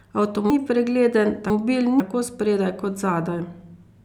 Avtomobil ni pregleden, tako spredaj kot zadaj.